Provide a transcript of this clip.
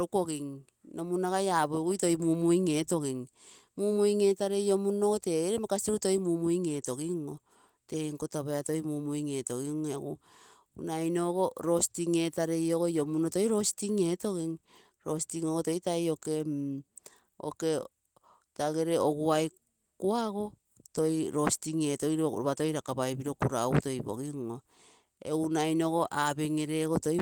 arukogim, nomu nagai apogigui toi mumuing etogim. Mumuing etarei iomunogo tegere makasilu toi mumuing etogin. Tee nkoo tapaia toi mumuing etogim egu nagai nno ogo roasting etarei inomuno noge toi roasting etogim. Roasting toi tai oke tagere oguai kuago toi roasting etogim ropa toi rakapai piro kurauga piro toipogim oo. Egu nai ogo happen gere ogo toi